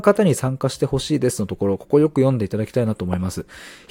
方に参加してほしいですのところ、ここよく読んでいただきたいなと思います。一